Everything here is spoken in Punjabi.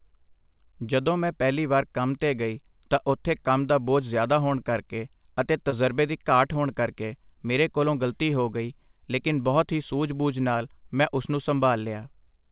ਜਦੋਂ ਮੈਂ ਪਹਿਲੀ ਵਾਰ ਕੰਮ 'ਤੇ ਗਈ, ਤਾਂ ਉੱਥੇ ਕੰਮ ਦਾ ਬੋਝ ਜ਼ਿਆਦਾ ਹੋਣ ਕਰਕੇ ਅਤੇ ਤਜ਼ਰਬੇ ਦੀ ਘਾਟ ਹੋਣ ਕਰਕੇ ਮੇਰੇ ਕੋਲੋ ਗ਼ਲਤੀ ਹੋ ਗਈ ,ਲੇਕਿਨ ਬਹੁਤ ਹੀ ਸੂਝ ਬੂਝ ਨਾਲ ਮੈਂ ਉਸਨੂੰ ਸੰਭਾਲ ਲਿਆ।